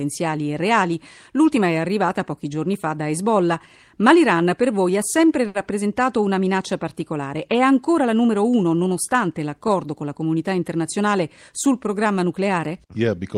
potenziali e reali. L'ultima è arrivata pochi giorni fa da Hezbollah. Ma l'Iran per voi ha sempre rappresentato una minaccia particolare. È ancora la numero uno, nonostante l'accordo con la comunità internazionale sul programma nucleare?